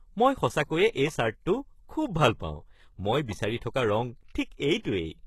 মই সঁচাকৈয়ে এই চাৰ্টটো খুব ভাল পাওঁ। মই বিচাৰি থকা ৰঙ ঠিক এইটোৱেই।